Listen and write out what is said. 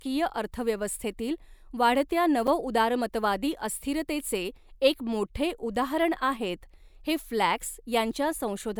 अर्थव्यवस्थेतील वाढत्या नवउदारमतवादी अस्थिरतेचे एक मोठे उदाहरण आहेत, हे फ्लॅक्स यांच्या संशोधनातून